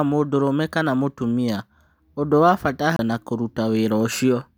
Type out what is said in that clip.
mũndũrũme kana mũtumia, ũndũ wa bata kũrũtana kũruta wĩra ũcio.